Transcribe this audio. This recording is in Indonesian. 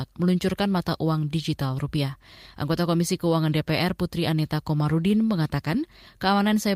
meluncurkan mata uang digital rupiah. Anggota Komisi Keuangan DPR Putri Anita Komarudin mengatakan keamanan